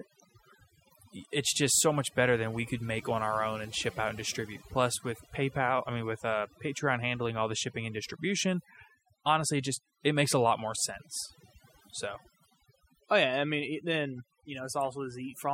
it it's just so much better than we could make on our own and ship out and distribute. Plus, with PayPal, I mean, with uh, Patreon handling all the shipping and distribution, honestly, it just it makes a lot more sense. So, oh yeah, I mean, then you know, it's also the Front